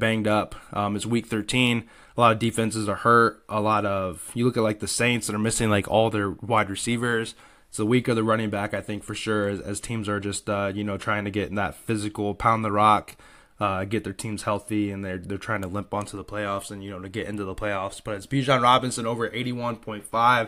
banged up um, it's week 13 a lot of defenses are hurt a lot of you look at like the saints that are missing like all their wide receivers it's the week of the running back, I think for sure, as, as teams are just uh, you know trying to get in that physical pound the rock, uh, get their teams healthy, and they're they're trying to limp onto the playoffs and you know to get into the playoffs. But it's Bijan Robinson over eighty one point five